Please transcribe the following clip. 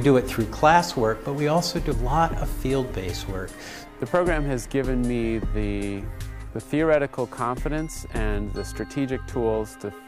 do it through classwork, but we also do lot of field-based work. The program has given me the the theoretical confidence and the strategic tools to